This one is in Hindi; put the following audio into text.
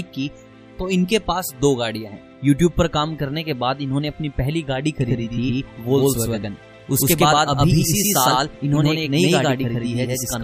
की तो इनके पास दो गाड़ियां हैं यूट्यूब पर काम करने के बाद इन्होंने अपनी पहली गाड़ी खरीदी थी वोल्स उसके बाद अभी इसी साल इन्होंने एक नई गाड़ी खरीदी है जिसका